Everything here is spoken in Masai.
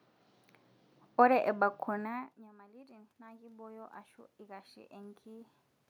ore abaak kuna nyamalitin na kiboyo ashu ikashie engitashoto